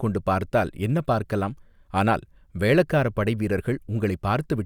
கொண்டு பார்த்தால் என்ன பார்க்கலாம் ஆனால் வேளக்காரப் படை வீரர்கள் உங்களைப் பார்த்துவிட்டால்